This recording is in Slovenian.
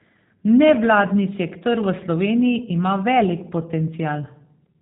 Nevladni sektor v Sloveniji ima velik potencial.